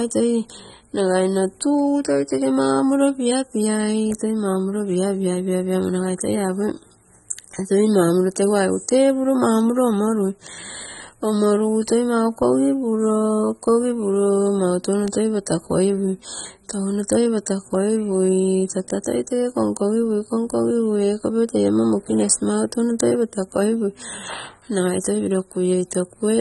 taoi nagaimo tugu toi tage mau morilo piakii, toi mau morilo piapiai, piapiamo nagai toi apui, toi mau morilo tegu aigo tepuro toi mau morilo omorui, omoru gu toi mau morilo kogi pui, kogipuro mau tou toi patakoipui. Touno toi patakoipui, tata tege toi konkogipui, konkogipui ei kopiro tei ama mokinass mau touno toi patakoipui, nagai toi piro kuio ito